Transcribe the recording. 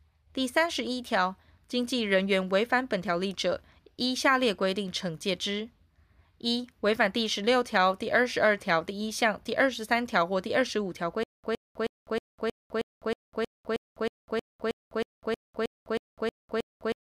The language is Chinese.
第三十一条，经济人员违反本条例者，依下列规定惩戒之：一、违反第十六条、第二十二条第一项、第二十三条或第二十五条规